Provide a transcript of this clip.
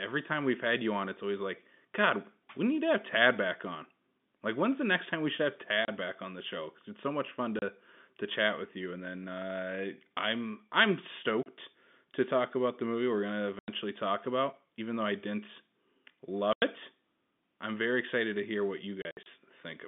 every time we've had you on, it's always like, God, we need to have Tad back on. Like, when's the next time we should have Tad back on the show? Because it's so much fun to to chat with you. And then uh, I'm I'm stoked to talk about the movie we're gonna eventually talk about, even though I didn't love it. I'm very excited to hear what you guys think